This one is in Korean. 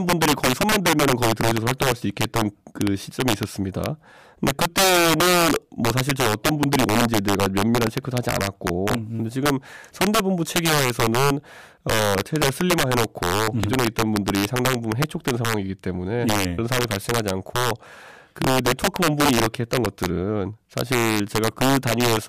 분들이 거의 손만 들면은 거의 들어오셔서 활동할 수 있게 했던 그 시점이 있었습니다. 근데 그때는 뭐 사실 저희 어떤 분들이 오는지에 대해 면밀한 체크도 하지 않았고 음, 음. 근데 지금 선대본부 체계하에서는 어 최대한 슬림화 해놓고 음. 기존에 있던 분들이 상당 부분 해촉된 상황이기 때문에 예. 그런 상황이 발생하지 않고 그 네트워크 본분이 이렇게 했던 것들은 사실 제가 그 단위에서